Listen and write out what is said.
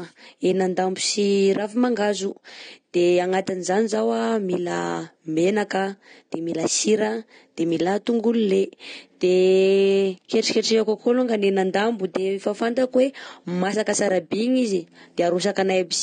henan-dambo sy ravimangahazo. De agnatiny zany zaho a mila menaka, de mila sira de mila tongolo lay. De ketriketrehako akao alongany henan-dambo de efa fantako hoe masaka sara by igny izy de arotsaka anay aby